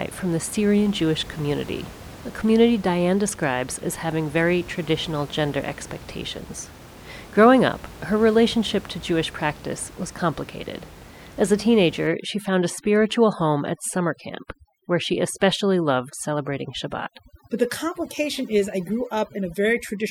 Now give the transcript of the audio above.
from the Syrian Jewish community, a community Diane describes as having very traditional gender expectations. Growing up, her relationship to Jewish practice was complicated. As a teenager, she found a spiritual home at summer camp, where she especially loved celebrating Shabbat. But the complication is I grew up in a very traditional